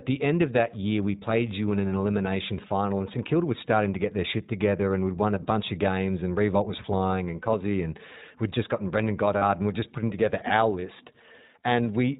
the end of that year we played you in an elimination final, and St Kilda was starting to get their shit together, and we'd won a bunch of games, and Riewoldt was flying, and Cozzy, and we'd just gotten Brendan Goddard, and we're just putting together our list. And we